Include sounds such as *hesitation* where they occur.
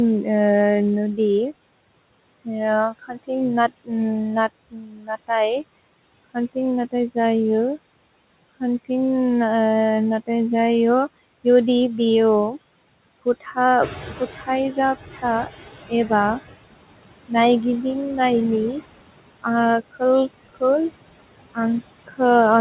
नुदि, कन्तिन्ग् नतय्, कन्तिन्ग् *hesitation* नतय् जयु, कन्तिन्ग् नतय् जयु योदि बिओ। भुतैजब्थ एब नय्गिनिन् नैनि *hesitation* अन्ख्लप्ल